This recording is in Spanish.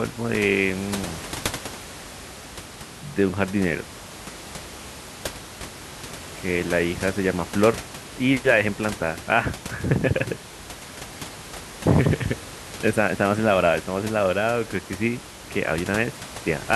colmo de, mm, de un jardinero? Que la hija se llama Flor y la dejen plantada. Ah, está, está más elaborado, está más elaborado, creo que sí, que había una vez, ya,